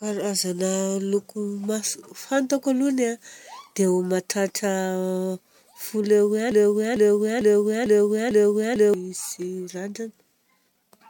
Karazana loko maso fantako alohany a dia eo mahatratra folo eo ihany sy randrana.